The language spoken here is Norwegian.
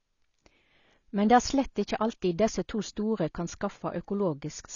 Men det er slett ikkje alltid desse to store kan skaffa økologisk